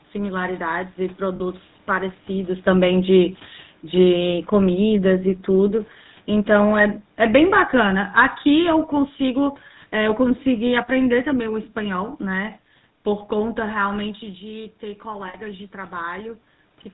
similaridades e produtos parecidos também de, de comidas e tudo. Então, é, é bem bacana. Aqui eu consigo. É, eu consegui aprender também o espanhol, né? Por conta realmente de ter colegas de trabalho que